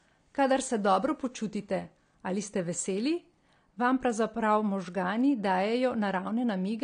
Kadar se dobro počutite ali ste veseli, vam pravzaprav možgani dajejo naravne namige,